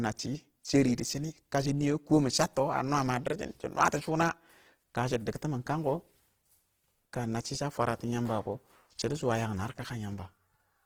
nə shɪ, shərɪ dɪ shonɪ kə shɪ nɪ ə kɔom dɪ shəttɔ, ə nwən ə dɪrshɪn shɪ nwətɔ shʊn nə, kə shɪ dɪng tɪ mɪn kəng kɔ, kən nəsshɪ shə fwətɪn yəmbə kɔ shɪdo shʊ ə yəng hər kəkən yəmbə,